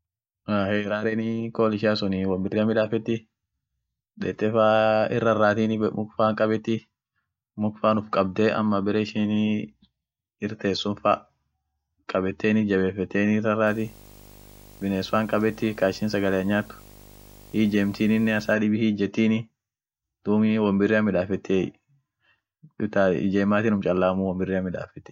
Ahey raarenii kool ishia sunii won birrian midafeet, dette faa hin raarratini muk faan kabeti, muk fan uf kabde ama barre ishinii irteet sun fa kabeteni jabefeteni ir rarrati, biness faan kabeti ka ishin sagalean nyaat hi ijemtininnea saa dibi hi ijtteni, duumi won birrian midafettiey, taa ijemmatinum challamu won birrian midafeeti.